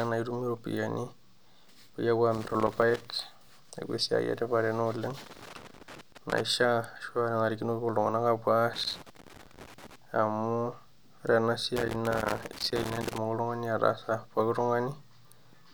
naa itumie iropiyiani, nintokiki apuo aamir lelo payek. Neeku esiai etipat ena naishaa ashu enanarikino peepuo Iltunganak apuo aas amu ore ena siai naa esiai nidim ake ataasa pookin tungani,